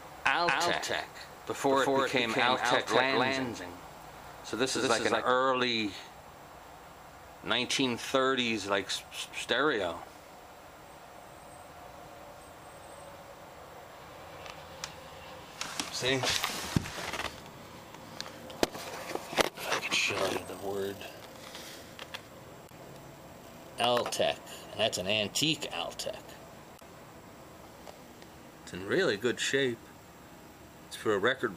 Altec, before it became Altec Lansing. So this is like an early 1930s like stereo. See? I can show you the word. Altec. And that's an antique Altec. It's in really good shape. It's for a record